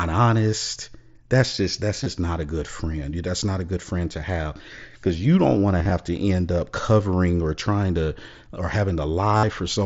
honest that's just that's just not a good friend. That's not a good friend to have because you don't want to have to end up covering or trying to or having to lie for